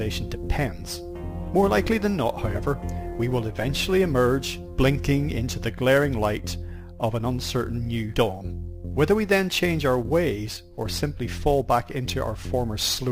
depends. More likely than not, however, we will eventually emerge blinking into the glaring light of an uncertain new dawn. Whether we then change our ways or simply fall back into our former slow